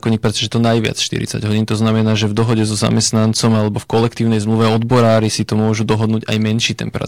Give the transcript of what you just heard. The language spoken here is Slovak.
zákonník pretože to najviac 40 hodín, to znamená, že v dohode so zamestnancom alebo v kolektívnej zmluve odborári si to môžu dohodnúť aj menší ten